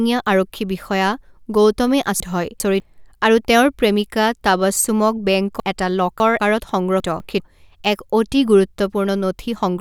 আৰক্ষী বিষয়া গৌতমে আচৰিত হয় আৰু তেওঁৰ প্ৰেমিকা টাবাছুমক বেংকৰ এটা লকাৰত সংৰক্ষিত এক অতি গুৰুত্বপূৰ্ণ নথি